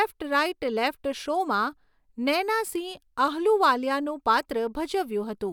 'Left right left' શોમાં નૈના સિંહ આહલુવાલિયાનું પાત્ર ભજવ્યું હતું.